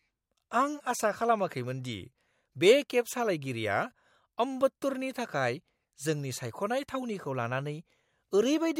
आं आसा खालामाखैमोन दि बे केब सालायगिरिया अम्बत्तूरनि थाखाय जोंनि सायख'नाय थावनिखौ लानानै ओरैबायदि